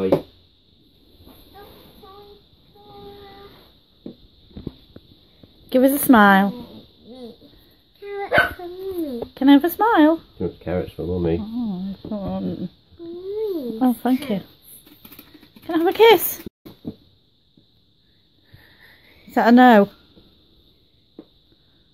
Give us a smile. Can I have a smile? carrots for mummy. Oh, oh, thank you. Can I have a kiss? Is that a no?